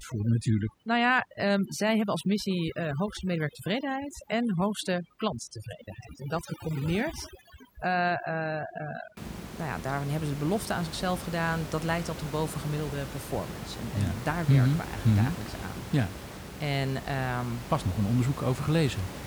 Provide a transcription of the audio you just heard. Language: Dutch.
uitvoeren natuurlijk. Nou ja, ehm, zij hebben als missie eh, hoogste medewerktevredenheid en hoogste klanttevredenheid. En dat gecombineerd, eh, ehm, nou ja, daarin hebben ze de belofte aan zichzelf gedaan. Dat leidt tot een bovengemiddelde performance. En, en daar werken we mhm. eigenlijk mhm. dagelijks aan. Ja. En, ehm, Pas nog een onderzoek over gelezen.